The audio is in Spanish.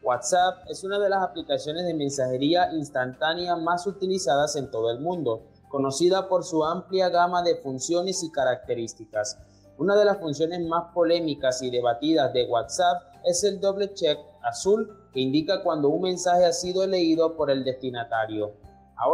WhatsApp es una de las aplicaciones de mensajería instantánea más utilizadas en todo el mundo, conocida por su amplia gama de funciones y características. Una de las funciones más polémicas y debatidas de WhatsApp es el doble check azul que indica cuando un mensaje ha sido leído por el destinatario. Ahora